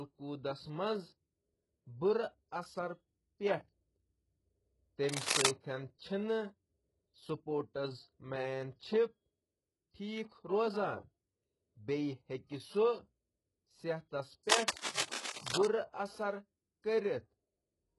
کھیلَن منٛز حصہٕ نِنہٕ پٮ۪ٹھ سزا یا پابٔنٛدی لگاونہٕ یِتھ۔